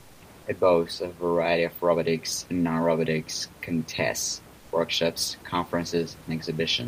It boasts of a variety of robotics and non-robotics contests, workshops, conferences and exhibitions.